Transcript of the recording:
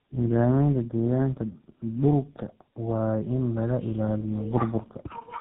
Nidaamyada deegaanka dhulka waa in laga ilaaliyo burburka.